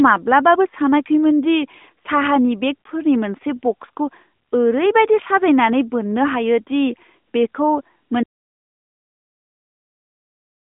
माब्लाबाबो सानाखैमोन दि साहानि बेगफोरनि मोनसे बक्सखौ ओरैबायदि साजायनानै बोननो हायो दि बेखौ मोनसे